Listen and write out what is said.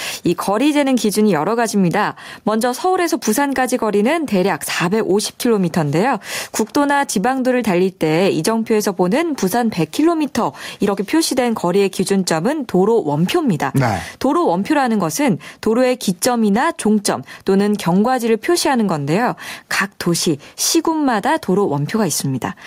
이 거리 재는 기준이 여러 가지입니다. 먼저 서울에서 부산까지 거리는 대략 450km인데요. 국도나 지방도를 달릴 때 이정표에서 보는 부산 100km 이렇게 표시된 거리의 기준점은 도로 원표입니다. 네. 도로 원표라는 것은 도로의 기점이나 종점 또는 경과지를 표시하는 건데요. 각 도시, 시군마다 도로 원표가 있습니다.